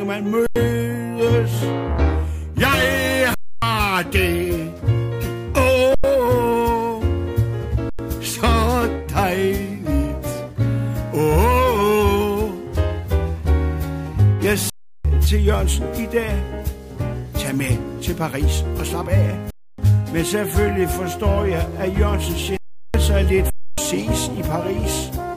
man mødes. Jeg har det. oh, oh, jeg sagde til Jørgensen i dag, tag med til Paris og slap af. Men selvfølgelig forstår jeg, at Jørgensen sig lidt ses i Paris.